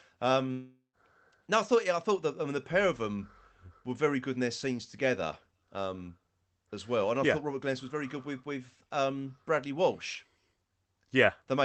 Um, now I thought yeah, I thought that I mean the pair of them were very good in their scenes together um, as well, and I yeah. thought Robert Glance was very good with with um, Bradley Walsh. Yeah, they made